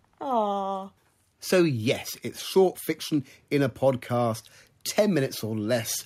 Aww. So, yes, it's short fiction in a podcast, 10 minutes or less